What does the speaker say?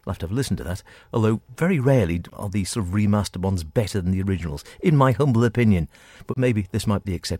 I'll have to have listened to that, although very rarely are these sort of remastered ones better than the originals, in my humble opinion. But maybe this might be the exception